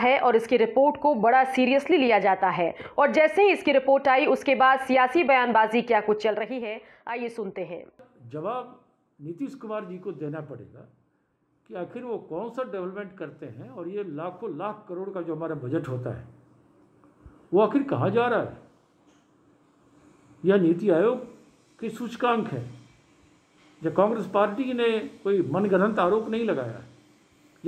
है और इसकी रिपोर्ट को बड़ा सीरियसली लिया जाता है और जैसे ही इसकी रिपोर्ट आई उसके बाद सियासी बयानबाजी क्या कुछ चल रही है आइए सुनते हैं जवाब नीतीश कुमार जी को देना पड़ेगा कि आखिर वो कौन सा डेवलपमेंट करते हैं और ये लाखों लाख करोड़ का जो हमारा बजट होता है वो आखिर कहाँ जा रहा है यह नीति आयोग की सूचकांक है जब कांग्रेस पार्टी ने कोई मनगढ़ंत आरोप नहीं लगाया